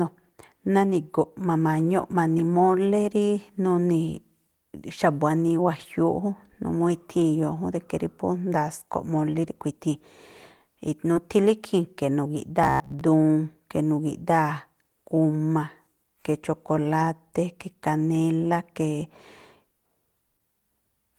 nani̱gu̱ꞌ ma̱ma̱ñuꞌ ma̱ni̱ mólé rí nuni̱ xa̱bu̱ wanii wajiúúꞌ jún, numuu ithii̱ e̱yo̱o̱ jún de ke rí phú ndasko̱ꞌ mólé ríꞌkhui̱ ithii̱. nuthi lá ikhii̱n, ke nugi̱ꞌdáa̱ duun, ke nugi̱ꞌdáa̱ guma, ke chokoláté, ke kanélá ke,